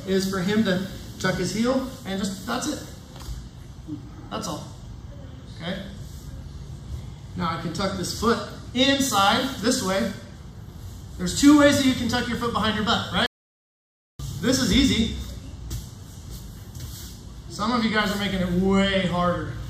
is for him to tuck his heel, and just, that's it. That's all, okay? Now I can tuck this foot inside, this way. There's two ways that you can tuck your foot behind your butt, right? This is easy. Some of you guys are making it way harder.